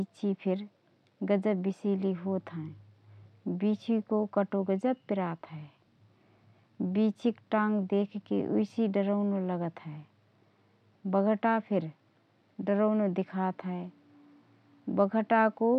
बिछी फिर गजब बिषीली होतहएँ । बिछीको कटो गजब पिरात हए । बिछीक टाङ देखके उइसि डरौनो लगत हए । बघटा फिर डरौनो दिखात हए । बघटाको